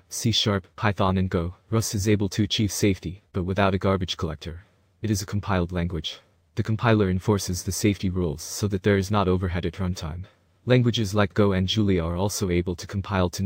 C Sharp, Python and Go, Rust is able to achieve safety, but without a garbage collector. It is a compiled language. The compiler enforces the safety rules so that there is not overhead at runtime. Languages like Go and Julia are also able to compile to